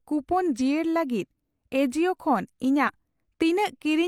coupon ᱡᱤᱭᱟᱹᱲ ᱞᱟᱹᱜᱤᱫ ᱮᱟᱡᱤᱭᱳ ᱠᱷᱚᱱ ᱤᱧᱟᱜ ᱛᱤᱱᱟᱹᱜ ᱠᱤᱨᱤᱧ